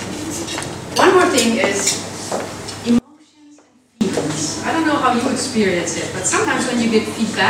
One more thing is feelings. I don't know how you experience it, but sometimes when you get feedback